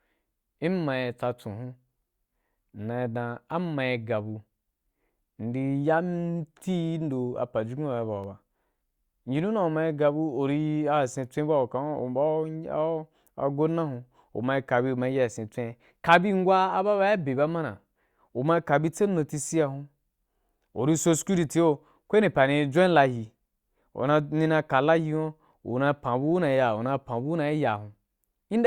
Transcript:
mma yi tsa tsun hun nnayi dan am ma yi ga bu ndi yan ti gi ndo apajukun ba bagu wa ba. U yi nu dan u mayi ga bu, u ri yi wasen tson bu wa don mbya’u a gonna hun, u ma kabi ma yi wasin tswin, kabi angwa ba ba bye be ba mana, uma kabi tse nu ti si a hun, u ri so security ri yo, ko waní pa wa ni ri join layi u na, ni na ka layi hun, una pan buna ya, u ma pan bu una yi ya ya hun, i nda